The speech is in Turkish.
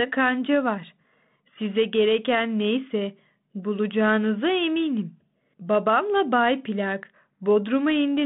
da kanca var. Size gereken neyse bulacağınıza eminim. Babamla Bay Plak Bodrum'a